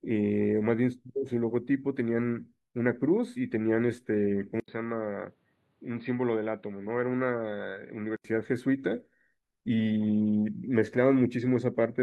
eh, o más bien su, su logotipo, tenían una cruz y tenían este, ¿cómo se llama? Un símbolo del átomo, ¿no? Era una universidad jesuita y mezclaban muchísimo esa parte